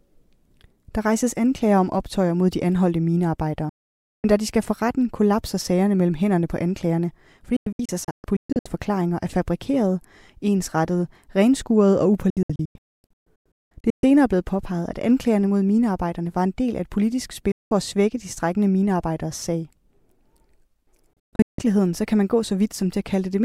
Der rejses anklager om optøjer mod de anholdte minearbejdere. Men da de skal for retten, kollapser sagerne mellem hænderne på anklagerne, fordi det viser sig, at politiets forklaringer er fabrikerede, ensrettede, renskuret og upålidelige. Det er senere blevet påpeget, at anklagerne mod minearbejderne var en del af et politisk spil for at svække de strækkende minearbejderes sag. Og i virkeligheden så kan man gå så vidt som til at kalde det det